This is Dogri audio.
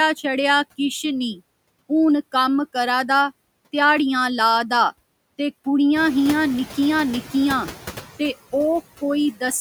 छढ़ेआ किश निं हुन कम्म करा दा ध्याड़ियां ला दा ते कुंड़ियां हियां निक्कियां निक्कियां ते ओह् कोई